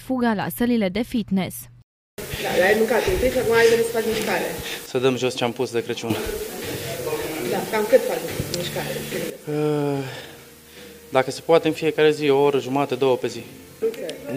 fuga la sălile de fitness. Da, ai mâncat un pic, acum ai venit să faci mișcare. Să dăm jos ce am pus de Crăciun. Da, cam cât faci mișcare? Uh dacă se poate, în fiecare zi, o oră, jumate, două pe zi.